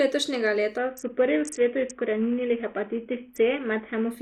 letošnjega leta so prvi v svetu izkoreninili hepatitis C med